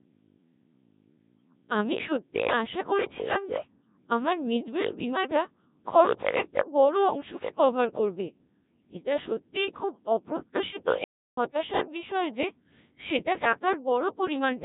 আমি সত্যিই আশা করছিলাম যে আমার মিডওয়েল বীমাটা খরচের একটা বড় অংশকে কভার করবে। এটা সত্যিই খুব অপ্রত্যাশিত হতাশার বিষয় যে সেটা টাকার বড় পরিমাণটাকে